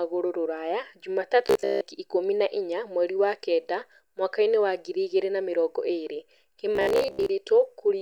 magũrũ Ruraya Jumatatu tarĩ ki ikũmi na inya mweri wa Kenda mwakainĩ wa ngiri igĩ rĩ na mĩ rongo ĩ rĩ : Kimani, Ndiritu, Kuria,